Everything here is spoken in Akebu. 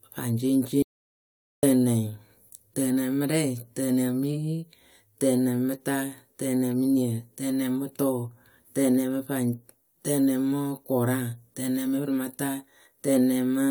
faŋceŋceŋ, tǝnɛŋ, tǝnɛŋ mɨ rɛɩ, tǝnɛŋ mɨ yi. tǝnɛŋ mɨ ta, tǝnɛŋ mɨ niǝ, tǝnɛŋ mɨ tʊʊ, tǝnɛŋ mɨ faŋ, tǝnɛŋ mɨ kʊraŋ, tǝnɛŋ mɨ pɨrɩmata, tǝnɛŋ mɨ